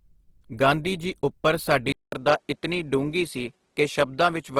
ਗਾਂਧੀ ਜੀ ਉਪਰ ਸਾਡੀ ਸ਼ਰਧਾ ਇਤਨੀ ਡੂੰਘੀ ਸੀ ਕਿ ਸ਼ਬਦਾਂ ਵਿਚ